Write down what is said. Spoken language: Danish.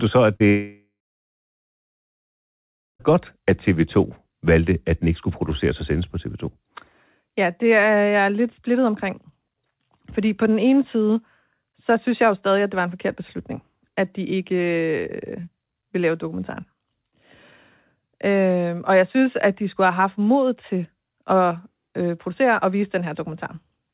du så, at det godt, at TV2 valgte, at den ikke skulle produceres og sendes på TV2? Ja, det er jeg lidt splittet omkring. Fordi på den ene side, så synes jeg jo stadig, at det var en forkert beslutning, at de ikke øh, ville lave dokumentaren. Øh, og jeg synes, at de skulle have haft mod til at øh, producere og vise den her dokumentar.